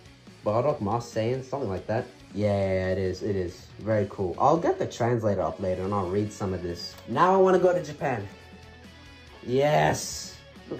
Bardock, Masked Saiyan, something like that. Yeah, it is. It is. Very cool. I'll get the translator up later and I'll read some of this. Now I want to go to Japan. Yes! Looking